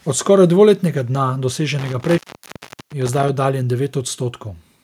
Od skoraj dvoletnega dna, doseženega zdaj oddaljen devet odstotkov.